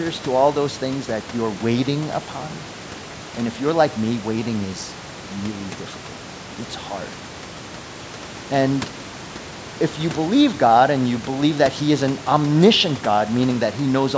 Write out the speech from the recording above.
to all those things that you're waiting upon? And if you're like me, waiting is really difficult, it's hard. And if you believe God and you believe that He is an omniscient God, meaning that He knows